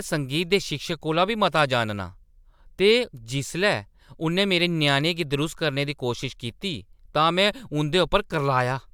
संगीत दे शिक्षक कोला बी मता जानना आं ते जिसलै उʼन्नै मेरे ञ्याणे गी दरुस्त करने दी कोशश कीती तां में उंʼदे उप्पर करलाया।